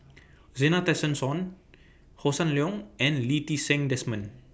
Zena Tessensohn Hossan Leong and Lee Ti Seng Desmond